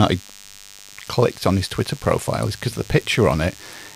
I clicked on his Twitter profile is because the picture on it,